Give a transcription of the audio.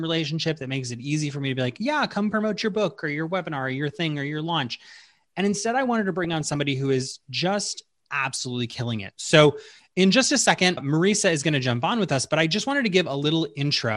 relationship that makes it easy for me to be like, yeah, come promote your book or your webinar or your thing or your launch. And instead, I wanted to bring on somebody who is just absolutely killing it. So, in just a second, Marisa is going to jump on with us, but I just wanted to give a little intro,